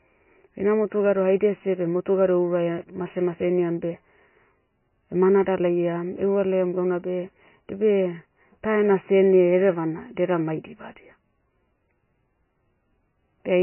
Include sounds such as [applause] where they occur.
Heina motu gado haidia seh beh motu gado euraia masemase heniam beh, [hesitation] manada laia. Eura laiam gauna beh, dabe, ta ena sene erevana, dia dan mai dibadia. Beh